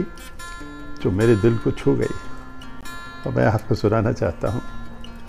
जो मेरे दिल को छू गई और मैं आपको सुनाना चाहता हूँ